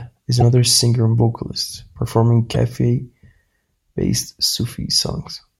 is another singer and vocalist, performing Kafi based Sufi songs.